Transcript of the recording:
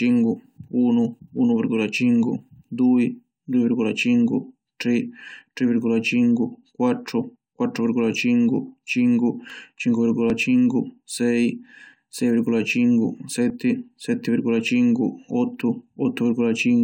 cincu, Unu, Unu virgula cincu, Dui, Dui virgula cincu, Tri, Tri virgula cincu, Quattru, Quattru virgula cincu, Cincu, Cincu virgula cincu, Sei, Sei virgula cincu, Setti, Setti virgula cincu, Ottu, Ottu virgula cincu,